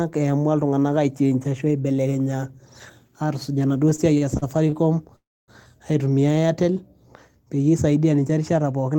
eamua iltung'anak ae change ashu aibelekenya atusuj enaduo siai e safaricom aitumia airtel peyie isaidia ninche erishata pookin